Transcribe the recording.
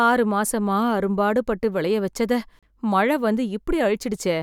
ஆறு மாசமா அரும்பாடு பட்டு விளைய வெச்சதை மழ வந்து இப்படி அழிச்சுட்டுசே.